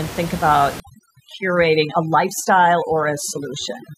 and think about curating a lifestyle or a solution.